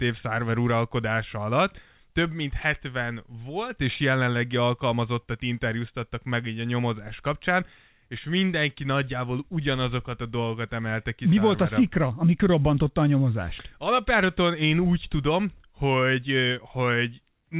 év szárver uralkodása alatt. Több mint 70 volt, és jelenlegi alkalmazottat interjúztattak meg így a nyomozás kapcsán, és mindenki nagyjából ugyanazokat a dolgokat emelte ki. Mi szárvára. volt a szikra, ami körobbantotta a nyomozást? Alapjáraton én úgy tudom, hogy, hogy